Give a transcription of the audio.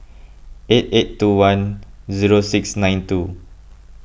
eight eight two one zero six nine two